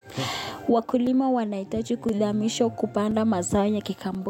Wakulima wanahitaji kuhamasishwa kupanda mazao ya kikaboni.